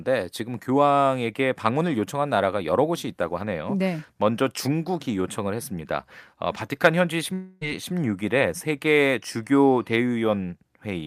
지금 교황에게 방문을 요청한 나라가 여러 곳이 있다고 하네요. 네. 먼저 중국이 요청을 했습니다. 어, 바티칸 현지 신문이 16일에 세계 주교 대의원 회의,